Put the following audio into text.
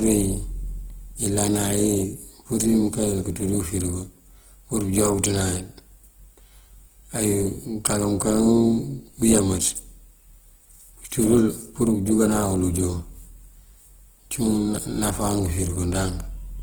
iyí, ilana yí, mëmpurir mënkayil kënţú dí fërigo pur pëjuwáabëţan yil. Ŋmënkanká mëka uyámaţ kunţú dul pur pënjúkanan wul unjon. Ciwun náfá ufërigo ndank.